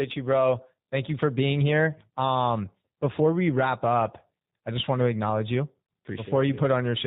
you, bro. Thank you for being here. Um, before we wrap up, I just want to acknowledge you Appreciate before you, you put on your